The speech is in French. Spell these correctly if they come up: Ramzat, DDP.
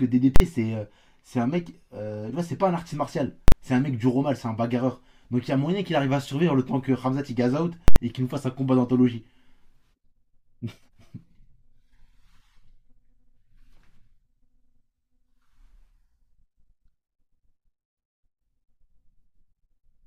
que DDP, c'est euh, c'est un mec. Euh, tu vois, c'est pas un artiste martial. C'est un mec du romal, c'est un bagarreur. Donc il y a moyen qu'il arrive à survivre le temps que Ramzat il gaze out et qu'il nous fasse un combat d'anthologie.